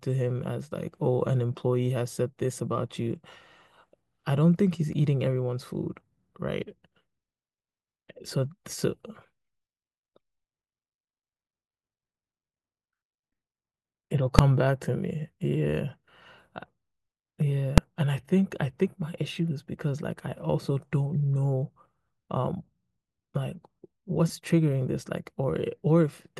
to him as like, oh, an employee has said this about you, I don't think he's eating everyone's food, right? So, so it'll come back to me. Yeah. Uh, Yeah, and I think I think my issue is because like I also don't know um like what's triggering this like or or if